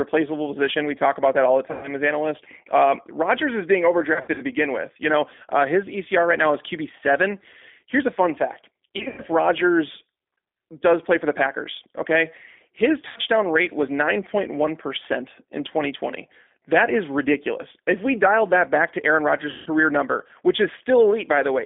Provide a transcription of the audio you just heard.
replaceable position. We talk about that all the time as analysts. Um, Rodgers is being overdrafted to begin with. You know, uh, his ECR right now is QB seven. Here's a fun fact: even if Rodgers does play for the Packers, okay, his touchdown rate was 9.1 percent in 2020. That is ridiculous. If we dialed that back to Aaron Rodgers' career number, which is still elite, by the way,